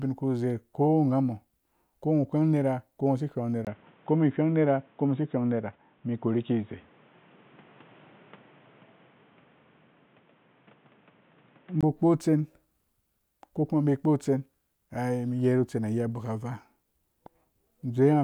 bin ku zei ko nghamɔɔ ko ngho gweng nera ko ngho si gweengho nera. ko mum gweengh nera ko mun si gweengh nera men korhi ki zei uba kpo tsen ko kuma mumba kpo tsan yeru utsan ha yei aboka vaadzowe ngha